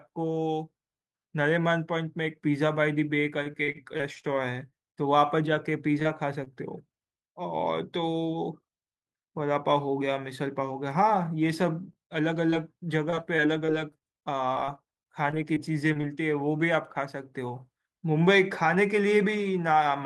आपको नरेमन पॉइंट में एक पिज़्ज़ा बाई दी बे करके एक रेस्टोरेंट है तो वहाँ पर जाके पिज़्ज़ा खा सकते हो और तो वड़ा पाव हो गया मिसल पाव हो गया हाँ ये सब अलग अलग जगह पे अलग अलग आ खाने की चीजें मिलती है वो भी आप खा सकते हो मुंबई खाने के लिए भी ना